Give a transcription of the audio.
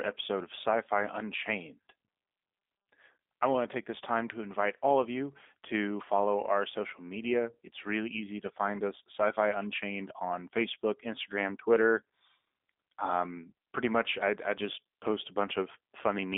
episode of Sci Fi Unchained. I want to take this time to invite all of you to follow our social media. It's really easy to find us Sci Fi Unchained on Facebook, Instagram, Twitter. Um, pretty much, I, I, just post a bunch of funny